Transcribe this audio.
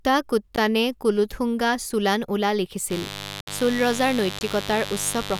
ওটাকুট্টানে কুলোথুঙ্গা চোলান উলা লিখিছিল, চোল ৰজাৰ নৈতিকতাৰ উচ্চপ্ৰশংসা